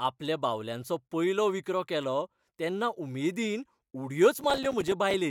आपल्या बावल्यांचो पयलो विकरो केलो तेन्ना उमेदीन उडयोच मारल्यो म्हजे बायलेन.